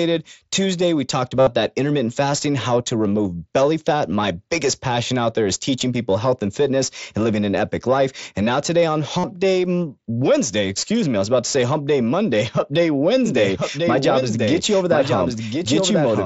Tuesday, we talked about that intermittent fasting, how to remove belly fat. My biggest passion out there is teaching people health and fitness and living an epic life. And now today on Hump Day Wednesday, excuse me, I was about to say Hump Day Monday, Hump Day Wednesday. My job is to get you over that hump, get you